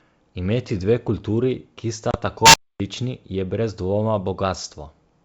Imeti dve kulturi, ki sta tako različni, je brez dvoma bogastvo.